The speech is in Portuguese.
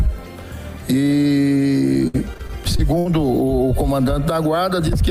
e segundo o, comandante da guarda disse que